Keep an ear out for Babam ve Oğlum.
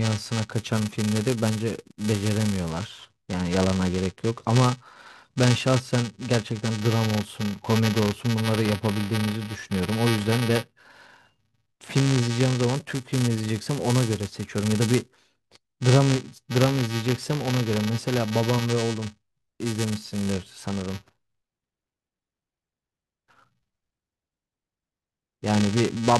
dünyasına kaçan filmleri bence beceremiyorlar. Yani yalana gerek yok ama ben şahsen gerçekten dram olsun, komedi olsun bunları yapabildiğimizi düşünüyorum. O yüzden de film izleyeceğim zaman Türk filmi izleyeceksem ona göre seçiyorum ya da bir dram dram izleyeceksem ona göre. Mesela Babam ve Oğlum izlemişsindir sanırım. Yani bir baba